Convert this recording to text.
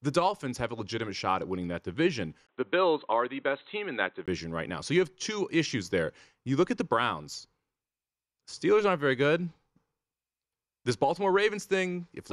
the Dolphins have a legitimate shot at winning that division. The Bills are the best team in that division right now. So you have two issues there. You look at the Browns. Steelers aren't very good. This Baltimore Ravens thing, if